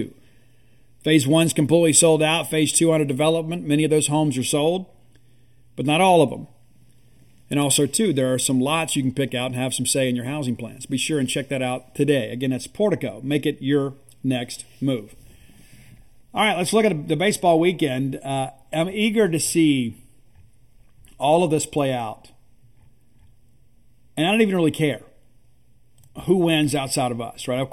Phase one is completely sold out. Phase two under development. Many of those homes are sold, but not all of them. And also, too, there are some lots you can pick out and have some say in your housing plans. Be sure and check that out today. Again, that's Portico. Make it your next move. All right, let's look at the baseball weekend. Uh, I'm eager to see all of this play out and I don't even really care who wins outside of us, right? Of